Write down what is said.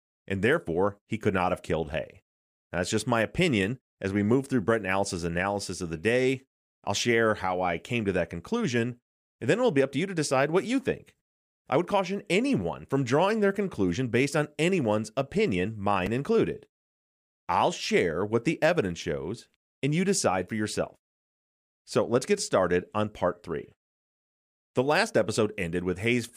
and therefore he could not have killed Hae. that's just my opinion. As we move through Brett and Alice's analysis of the day, I'll share how I came to that conclusion and then it will be up to you to decide what you think. I would caution anyone from drawing their conclusion based on anyone's opinion, mine included. I'll share what the evidence shows, and you decide for yourself. So let's get started on part three. The last episode ended with Hae's